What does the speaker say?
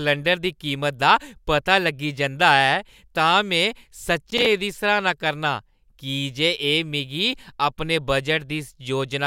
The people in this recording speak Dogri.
सलैंडरै दी कीमता दा पता लग्गी जंदा ऐ तां में सच्चैं एह्दी सराह्‌ना करनां की जे एह् मिगी अपने बजटै दी योजना